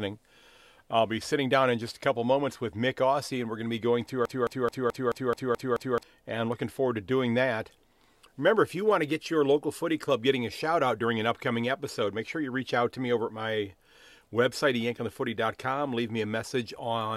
I'll be sitting down in just a couple moments with Myk Aussie, and we're going to be going through our and looking forward to doing that. Remember, if you want to get your local footy club getting a shout out during an upcoming episode, make sure you reach out to me over at my website, yankonthefooty.com. Leave me a message on